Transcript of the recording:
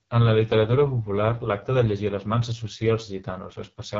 En la literatura popular, l'acte de llegir les mans s'associa als gitanos, especialment